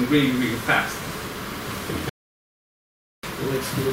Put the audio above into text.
really, really fast next European